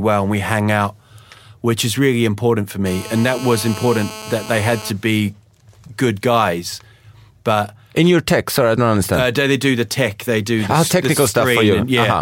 well, and we hang out which is really important for me. And that was important that they had to be good guys. But in your tech, sorry, I don't understand. Uh, they do the tech. They do the, ah, technical the stuff for you, and, yeah, uh -huh.